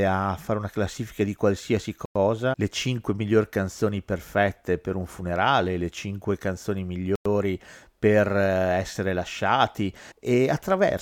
a fare una classifica di qualsiasi cosa, le 5 migliori canzoni perfette per un funerale, le 5 canzoni migliori per eh, essere lasciati e attraverso